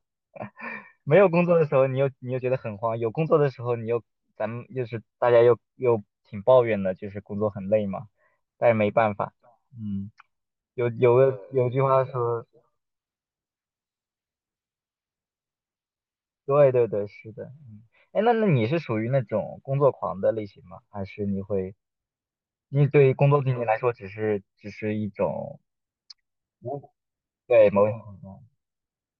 没有工作的时候，你又你又觉得很慌；有工作的时候，你又咱们又是大家又又挺抱怨的，就是工作很累嘛。但是没办法，嗯，有有个有句话说，对对对，是的，嗯，哎，那那你是属于那种工作狂的类型吗？还是你会，你对于工作对你来说只是只是一种无，对某种程度